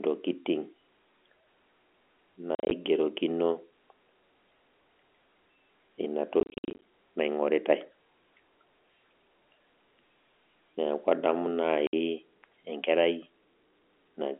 intokitin naigerokino ina toki naigoritae, neeku adamu naai enkerai naai